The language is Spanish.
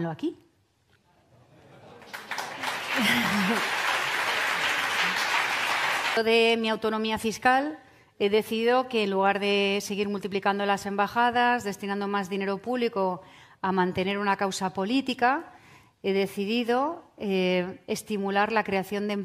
aquí. de mi autonomía fiscal, he decidido que en lugar de seguir multiplicando las embajadas, destinando más dinero público a mantener una causa política, he decidido eh, estimular la creación de